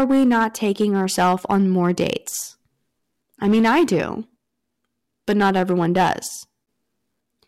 we not taking ourselves on more dates? I mean, I do, but not everyone does.